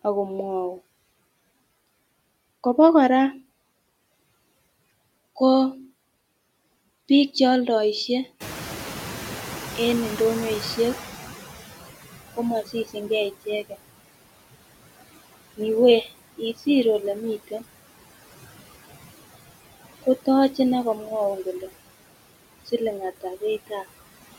akomwoun Kobo kora ko biik che aldoishe eng ndonyoishek komasishingei icheket iwe isir olemiten kotochin akomwoun kole siling ata beit ap